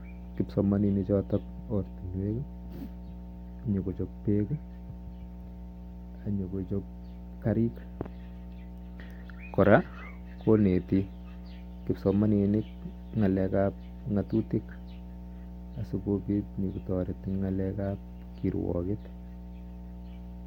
chchaang ak ngaleek ap ngatutik ak